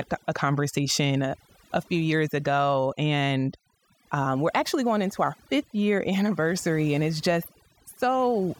a conversation a, a few years ago, and um, we're actually going into our fifth year anniversary, and it's just so